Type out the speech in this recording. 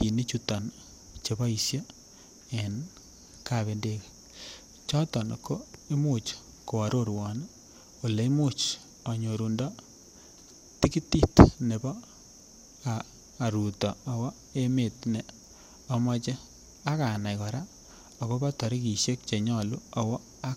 kiboitinichuton chu boisie en kapndege choto ko imuch koarorwon ole imuch anyorundo tikitit nebo aruto awoo emet nee amoche akanai kora akobo tarikisiek chenyolu awoo ak